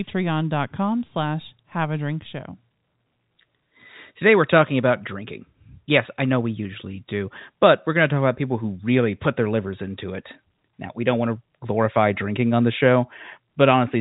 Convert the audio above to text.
patreon.com slash have a drink show. Today we're talking about drinking. Yes, I know we usually do, but we're going to talk about people who really put their livers into it. Now, we don't want to glorify drinking on the show, but honestly,